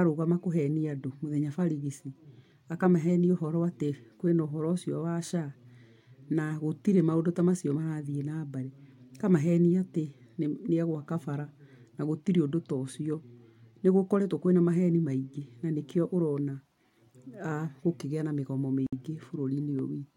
ararũgama kũhenia andũ mũthenya barigici, akamahenia ũhoro atĩ kwĩ na ũhoro ũcio wa SHA na gũtirĩ maũndũ ta macio marathiĩ na mbere, akamahenia atĩ nĩegũaka bara, na gũtirĩ ũndũ ta ũcio. Nĩ gũkoretwo kwĩ na maheni maingĩ na nĩkĩo ũrona gũkĩgĩa na mĩgomo mĩingĩ bũrũri-inĩ ũyũ witũ.